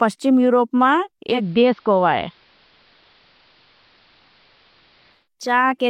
पस्टिम इरोप मां एक देश को वाई चा